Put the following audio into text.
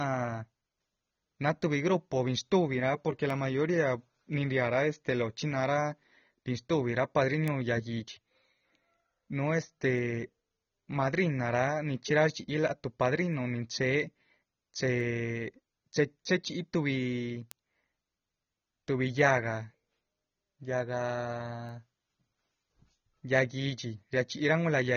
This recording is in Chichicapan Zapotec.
náha tuhbi grupo binshtuhbiraa porque la mayoria nin riáhara este lochxí náhara binshtuhbiraa padrinu yáh guídxi núhu este madrinaraa nichxíraa shdxíyih láha tuh. padrinuh nin chéhe ché chéhe chxíyih tuhbi tuhbi yáhga yáh guídxi riahcxíyiran guhla yáh